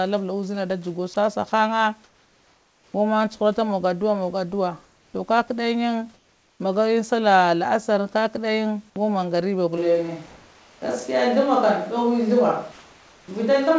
gwe yadə da jugwe sasa ndiya goma cu-hanata maga adu'a da maga adu'a tu kakuɗə magən majayən sallah azahar, kaka ɗayə n go mangariba ghlanə gaskiya ghlumma kam ɗowə ghlumma ta glumma na